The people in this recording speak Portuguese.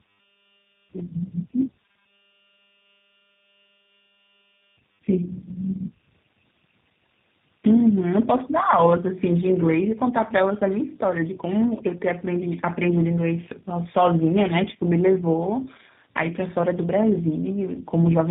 Uhum, Sim. Uhum, eu posso dar aulas assim de inglês e contar para elas a minha história de como eu ter aprendi- aprendido inglês so- sozinha, né? Tipo, me levou aí para fora do Brasil, como jovem